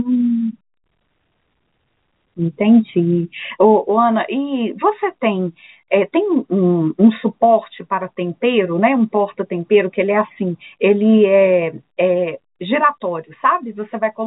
hum, entendi. Ô, ô, Ana, e você tem, é, tem um, um suporte para tempero, né? Um porta-tempero que ele é assim, ele é, é giratório, sabe? Você vai